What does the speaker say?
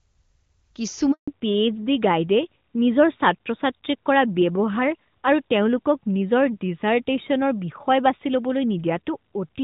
কিছুমান P H D গাইডে নিজৰ ছাত্ৰ ছাত্ৰীক কৰা ব্যৱহাৰ আৰু তেওঁলোকক নিজৰ ডিচাৰ্টেশ্যনৰ বিষয় বাছি ল'বলৈ নিদিয়াটো অতি